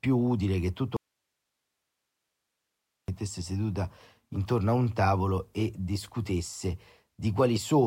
più utile che tutto mettesse seduta intorno a un tavolo e discutesse di quali